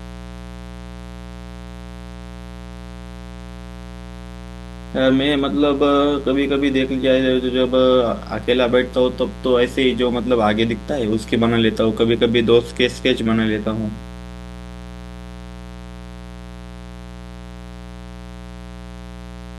यार मैं मतलब कभी कभी देख लिया जाए तो जब अ, अकेला बैठता हूँ तब तो ऐसे ही जो मतलब आगे दिखता है उसके बना लेता हूँ कभी कभी दोस्त के स्केच बना लेता हूँ